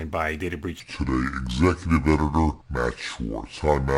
by Data Breach Today executive editor Matt Schwartz. Hi,